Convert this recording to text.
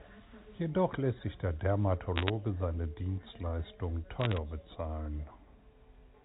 Jedoch lässt sich der Dermatologe seine Dienstleistung teuer bezahlen.